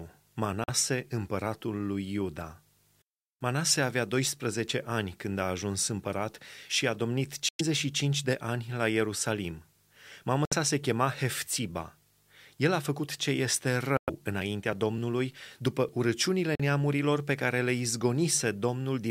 Manase, împăratul lui Iuda. Manase avea 12 ani când a ajuns împărat și a domnit 55 de ani la Ierusalim. Mama sa se chema Hefțiba. El a făcut ce este rău înaintea Domnului, după urăciunile neamurilor pe care le izgonise Domnul